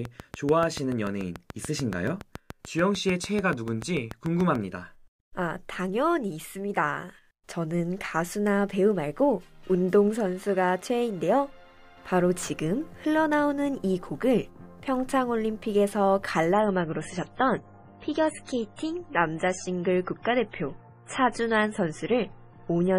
좋아하시는 연예인 있으신가요? 주영 씨의 최애가 누군지 궁금합니다. 아, 당연히 있습니다. 저는 가수나 배우 말고 운동선수가 최애인데요. 바로 지금 흘러나오는 이 곡을 평창올림픽에서 갈라 음악으로 쓰셨던 피겨스케이팅 남자 싱글 국가대표 차준환 선수를 5년